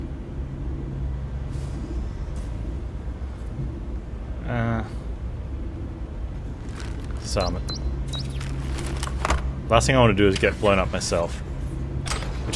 Uh, disarm Last thing I want to do is get blown up myself. Which